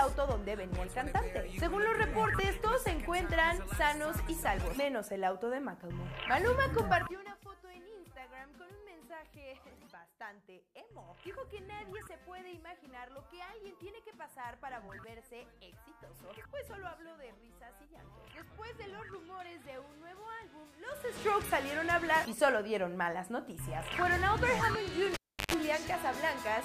auto donde venía el cantante. Según los reportes, se encuentran sanos y salvos, menos el auto de Macklemore. Maluma compartió una foto en Instagram con un mensaje bastante emo. Dijo que nadie se puede imaginar lo que alguien tiene que pasar para volverse exitoso. Después pues solo habló de risas y llantos. Después de los rumores de un nuevo álbum, los Strokes salieron a hablar y solo dieron malas noticias. Fueron Albert Hammond Jr. Julian Casablancas